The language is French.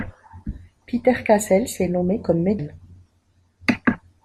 Peter Cassells est nommé comme Shell.